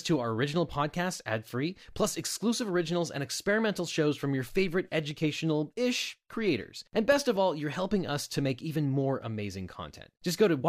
to our original podcasts, ad-free, plus exclusive originals and experimental shows from your favorite educational-ish creators. And best of all, you're helping us to make even more amazing content. Just go to